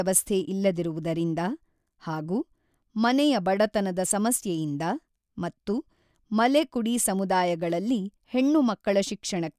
ವ್ಯವಸ್ಥೆ ಇಲ್ಲದಿರುವುದರಿಂದ ಹಾಗೂ ಮನೆಯ ಬಡತನದ ಸಮಸ್ಯೆಯಿಂದ ಮತ್ತು ಮಲೆ ಕುಡಿ ಸಮುದಾಯಗಳಲ್ಲಿ ಹೆಣ್ಣು ಮಕ್ಕಳ ಶಿಕ್ಷಣಕ್ಕೆ